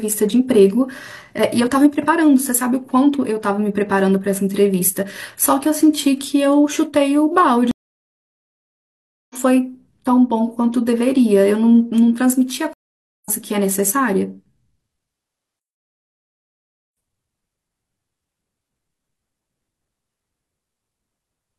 de emprego, é, e eu tava me preparando, você sabe o quanto eu tava me preparando pra essa entrevista. Só que eu senti que eu chutei o balde, foi tão bom quanto deveria. Eu não, não transmiti a confiança que é necessária.